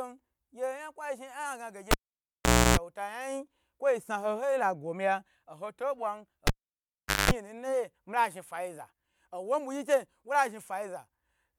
lo gye yan kwa zhni ayi gna ge chawta yan yin, kwo san ho hoi lo gwo mi ya, hoto bwa gni nu na yi mila zhni fayiza owo bu gyi che wo la zhni fayi za